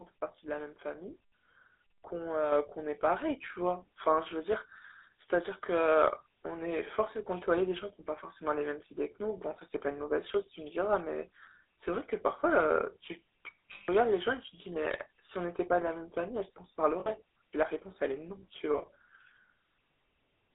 qu'on fait partie de la même famille qu'on euh, qu'on est pareil, tu vois. Enfin, je veux dire, c'est-à-dire que euh, on est forcé de côtoyer des gens qui n'ont pas forcément les mêmes idées que nous. Bon, ça, c'est pas une mauvaise chose, tu me diras, mais c'est vrai que parfois, euh, tu, tu regardes les gens et tu te dis, mais si on n'était pas de la même famille, est-ce qu'on se parlerait? Et la réponse, elle est non, tu vois.